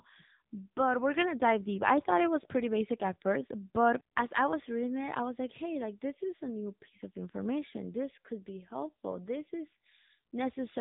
But we're gonna dive deep. I thought it was pretty basic at first, but as I was reading it, I was like, hey, like this is a new piece of information. This could be helpful. This is necessary